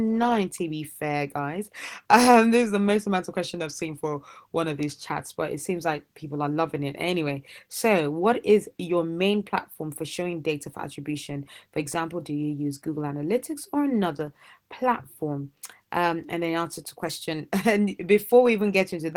nine, to be fair, guys. Um, this is the most amount of question I've seen for one of these chats, but it seems like people are loving it. Anyway, so what is your main platform for showing data for attribution? For example, do you use Google Analytics or another platform? Um, and then answer to question. And before we even get into